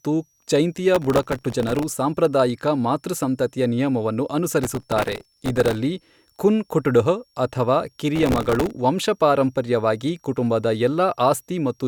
ಜೈಂತಿಯಾ ಬುಡಕಟ್ಟು ಜನರು ಸಾಂಪ್ರದಾಯಿಕ ಮಾತೃಸಂತತಿಯ ನಿಯಮವನ್ನು ಅನುಸರಿಸುತ್ತಾರೆ, ಇದರಲ್ಲಿ ಖುನ್ ಖಟ್ಡುಹ್ ಅಥವಾ ಕಿರಿಯ ಮಗಳು ವಂಶಪಾರಂಪರ್ಯವಾಗಿ ಕುಟುಂಬದ ಎಲ್ಲಾ ಆಸ್ತಿ ಮತ್ತು